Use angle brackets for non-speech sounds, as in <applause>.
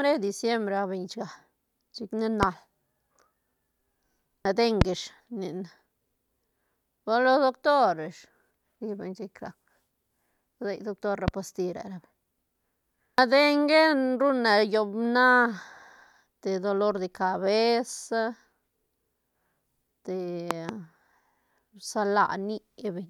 diciembre rac beñ llechga chic ne nal dengue ish ni na pues lo doctor ish ri beñ <unintelligible> rdei doctor ra pasti re ra beñ, dengue ruñ ne yobna te dolor de cabeza te <hesitation> rsala ni beñ